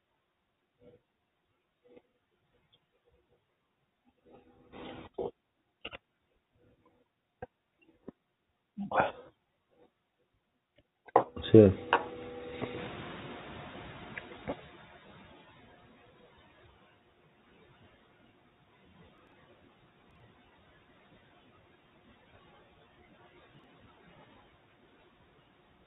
Sì.